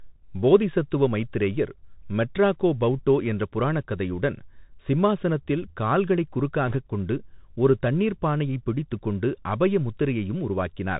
போதிசத்துவ மைத்ரேயர் மெட்ராகோ பௌடோ என்ற புராணக் கதையுடன், சிம்மாசனத்தில் கால்களைக் குறுக்காகக் கொண்டு, ஒரு தண்ணீர்ப் பானையைப் பிடித்துக் கொண்டு, அபய முத்திரையையும் உருவாக்கினார்.